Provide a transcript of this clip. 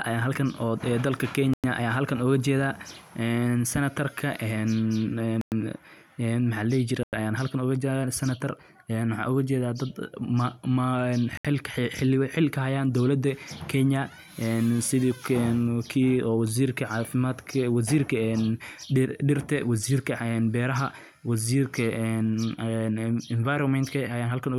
ee bulshada waa hawl muhiim ah oo si toos ah uga faa’iideysa bulshada deegaanka, gaar ahaan beeraleyda iyo qoysaska danyar. Galleydu waa mid ka mid ah dalagyada ugu muhiimsan ee cuntooyinka aasaasiga ah ee dadka Soomaaliyeed isticmaalaan, waxaana loo baahan yahay in si siman